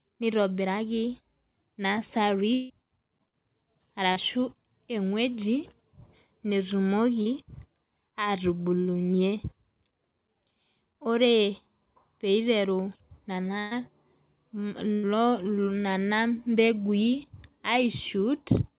nitobiraki nursery arashu eng'ueji natumoki atubulunye. Ore peiteru ina lelo nena mbeguin ai shoot